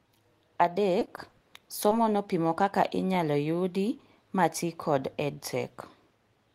Adek, somo nopimo kaka inyalo yudi ma tii kod EdTech